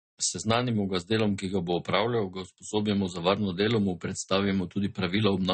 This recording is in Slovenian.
Seznanimo ga z delom, ki ga bo opravljal, ga usposobimo za varno delo, mu predstavimo tudi pravila